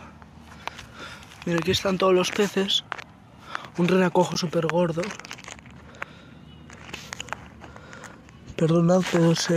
Mira, aquí están todos los peces. Un renacojo súper gordo. Perdonad, pero se